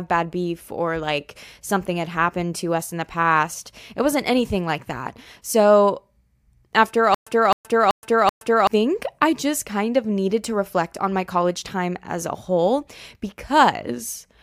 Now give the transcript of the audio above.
bad beef or like something had happened to us in the past it wasn't anything like that so after a think i just kind of needed to reflect on my college time as a whole because